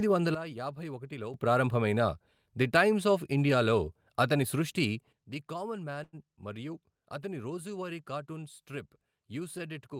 వందల యాభై ఒకటిలో ప్రారంభమైన ది టైమ్స్ ఆఫ్ ఇండియాలో అతని సృష్టి, ది కామన్ మ్యాన్ మరియు అతని రోజువారీ కార్టూన్ స్ట్రిప్ యు సేడ్ ఇట్కు ప్రసిద్ధి